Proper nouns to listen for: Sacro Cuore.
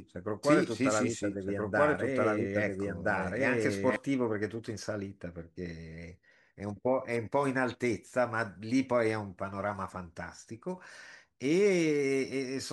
sì, sì, sì, sì, Sacro Cuore tutta la vita devi andare, e, ecco, eh, è anche sportivo perché è tutto in salita, perché è un po', è un po' in altezza, ma lì poi è un panorama fantastico e, e sono